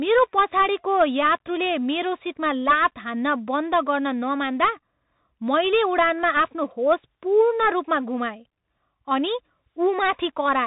मेरो पछाडिको यात्रुले मेरो सिटमा लात हान्न बन्द गर्न नमान्दा मैले उडानमा आफ्नो होस पूर्ण रूपमा गुमाएँ अनि ऊमाथि कराएँ।